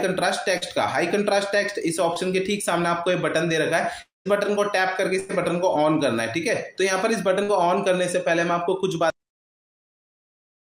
contrast text का high contrast text इस option के ठीक सामने आपको एक बटन दे रखा है बटन को टैप करके इसे बटन को ऑन करना है ठीक है तो यहाँ पर इस बटन को ऑन करने से पहले मैं आपको कुछ बातें